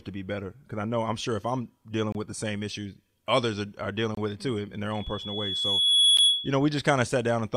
to be better? Because I know I'm sure if I'm dealing with the same issues, others are, are dealing with it too in their own personal ways. So, you know, we just kind of sat down and